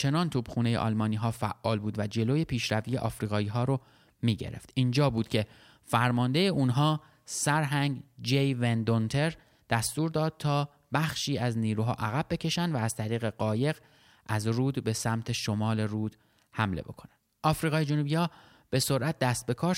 همچنان توپخونه آلمانی ها فعال بود و جلوی پیشروی آفریقایی ها رو می گرفت. اینجا بود که فرمانده اونها سرهنگ جی وندونتر دستور داد تا بخشی از نیروها عقب بکشن و از طریق قایق از رود به سمت شمال رود حمله بکنن. آفریقای جنوبی ها به سرعت دست به کار